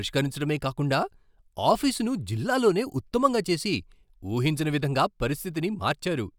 పరిష్కరించడమే కాకుండా ఆఫీసును జిల్లాలోనే ఉత్తమంగా చేసి ఊహించని విధంగా పరిస్థితిని మార్చారు.